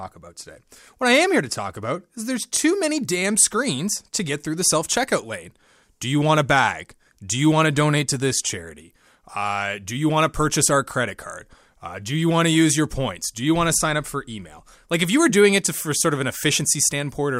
talk about today. What I am here to talk about is there's too many damn screens to get through the self checkout lane. Do you want a bag? Do you want to donate to this charity? Uh, do you want to purchase our credit card? Uh, do you want to use your points? Do you want to sign up for email? Like, if you were doing it to, for sort of an efficiency standpoint or